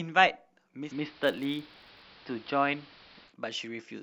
invited Mister Lee to join but she refused